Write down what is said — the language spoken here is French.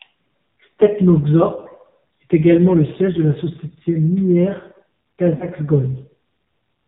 Stepnogorsk est également le siège de la société minière KazakhGold.